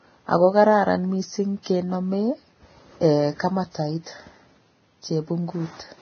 ako kararan mising kenome kamatait chepungut.